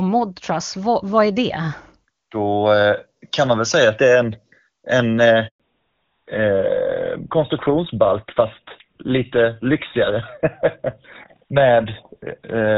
Modtrust, vad, vad är det? Då eh, kan man väl säga att det är en, en eh, eh, konstruktionsbalk fast lite lyxigare. Med, eh,